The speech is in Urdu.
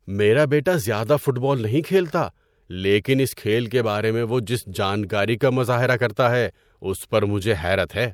میرا بیٹا زیادہ فٹ بال نہیں کھیلتا لیکن اس کھیل کے بارے میں وہ جس جانکاری کا مظاہرہ کرتا ہے اس پر مجھے حیرت ہے۔